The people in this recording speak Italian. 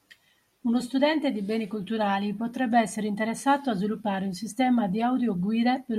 Uno studente di Beni Culturali potrebbe essere interessato a sviluppare un sistema di audioguide per